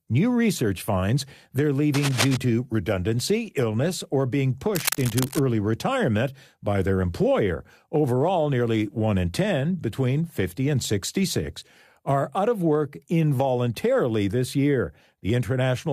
New research finds they're leaving due to redundancy, illness, or being pushed into early retirement by their employer. Overall, nearly 1 in 10 between 50 and 66 are out of work involuntarily this year. The International